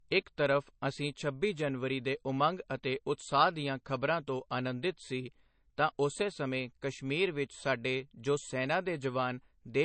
ਇੱਕ ਤਰਫ਼ ਅਸੀਂ ਸਾਰੇ ਛੱਬੀ ਜਨਵਰੀ ਦੇ ਉਮੰਗ ਅਤੇ ਉਤਸ਼ਾਹ ਦੀਆਂ ਖ਼ਬਰਾਂ ਤੋਂ ਅਨੰਦਿਤ ਸੀ ਤਾਂ ਉਸੀ ਸਮੇਂ ਕਸ਼ਮੀਰ ਵਿੱਚ ਸਾਡੇ ਜੋ ਸੈਨਾ ਦੇ ਜਵਾਨ